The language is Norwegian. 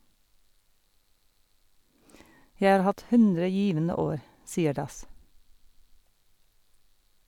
- Jeg har hatt 100 givende år, sier Das.